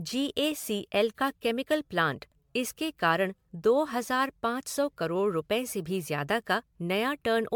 ji A C L का chemical plant, इसके कारण दो हज़ार पाँच सौ करोड़ रुपये से भी ज्यादा का नया टर्नओवर